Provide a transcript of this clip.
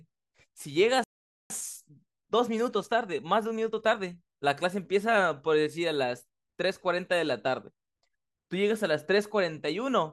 Si llegas dos minutos tarde, más de un minuto tarde, la clase empieza, por decir, a las tres cuarenta de la tarde. Tú llegas a las tres cuarenta y uno,